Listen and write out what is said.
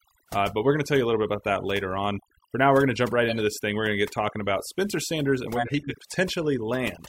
Uh, but we're going to tell you a little bit about that later on. For now, we're going to jump right into this thing. We're going to get talking about Spencer Sanders and where he could potentially land.